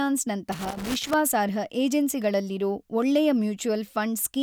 ಫೈನಾನ್ಸ್‌ನಂತಹ ವಿಶ್ವಾಸಾರ್ಹ ಏಜೆನ್ಸಿಗಳಲ್ಲಿರೋ ಒಳ್ಳೆಯ ಮ್ಯೂಚ್ವಲ್‌ ಫಂಡ್‌